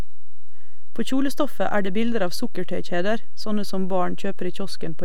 På kjolestoffet er det bilder av sukkertøykjeder, sånne som barn kjøper i kiosken